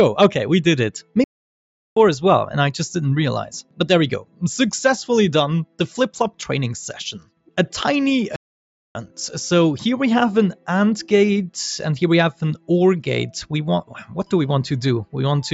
go. Okay, we did it. Maybe before as well and I just didn't realize. But there we go. Successfully done the flip-flop training session a tiny a difference. So here we have an AND gate and here we have an OR gate. We want, what do we want to do? We want to